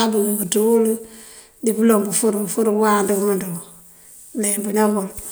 këënţu dí pëloŋ pëëfër bëëfër këëwant këëmëënţ kun këleempëna bul.